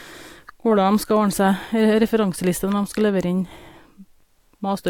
Hvordan dem skal ordne seg referanseliste når dem skal levere inn